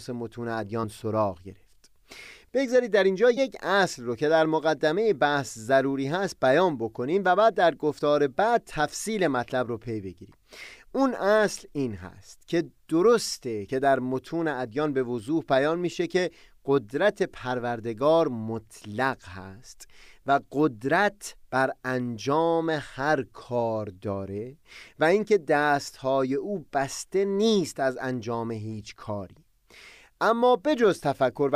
متون ادیان سراغ گرفت بگذارید در اینجا یک اصل رو که در مقدمه بحث ضروری هست بیان بکنیم و بعد در گفتار بعد تفصیل مطلب رو پی بگیریم اون اصل این هست که درسته که در متون ادیان به وضوح بیان میشه که قدرت پروردگار مطلق هست و قدرت بر انجام هر کار داره و اینکه دستهای او بسته نیست از انجام هیچ کاری اما بجز تفکر و